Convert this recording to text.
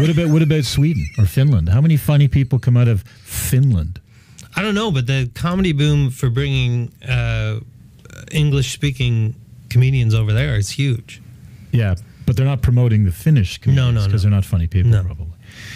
What about what about Sweden or Finland? How many funny people come out of Finland? I don't know, but the comedy boom for bringing uh, English speaking comedians over there is huge. Yeah, but they're not promoting the Finnish comedians because no, no, no. they're not funny people. Probably.